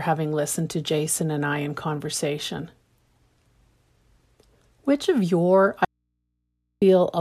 having listened to Jason and I in conversation. Which of your feel